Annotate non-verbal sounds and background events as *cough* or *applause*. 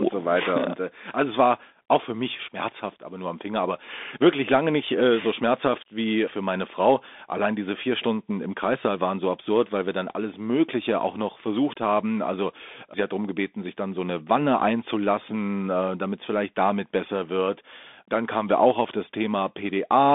und so weiter. Und, äh, *laughs* also es war auch für mich schmerzhaft, aber nur am Finger, aber wirklich lange nicht äh, so schmerzhaft wie für meine Frau. Allein diese vier Stunden im Kreissaal waren so absurd, weil wir dann alles Mögliche auch noch versucht haben. Also sie hat darum gebeten, sich dann so eine Wanne einzulassen, äh, damit es vielleicht damit besser wird. Dann kamen wir auch auf das Thema PDA